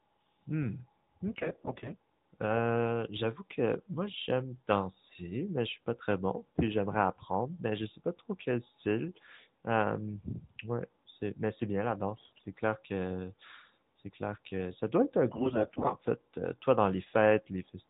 Hmm. Ok, ok. Euh, j'avoue que moi j'aime danser, mais je suis pas très bon. Puis j'aimerais apprendre, mais je sais pas trop quel style. Euh, ouais, c'est, mais c'est bien la danse. C'est clair que c'est clair que ça doit être un gros atout en fait. Euh, toi dans les fêtes, les